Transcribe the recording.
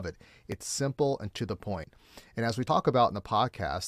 it. It's simple and to the point. And as we talk about in the podcast